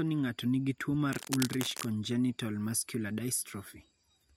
ni ng�ato nigi tuo mar Ullrich congenital muscular dystrophy?